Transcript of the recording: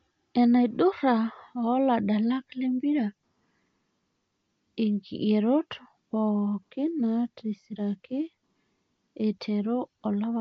Enaidura oladalak lempira; Inkigerot pookin naatisiraki eiteru olapa